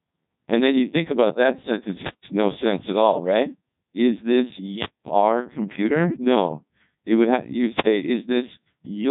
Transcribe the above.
And then you think about that sentence no sense at all, right? Is this you are computer? No. It would ha- you say is this your